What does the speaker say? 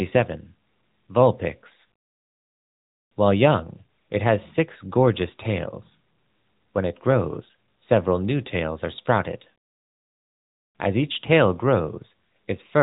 37. Vulpix. While young, it has six gorgeous tails. When it grows, several new tails are sprouted. As each tail grows, its fur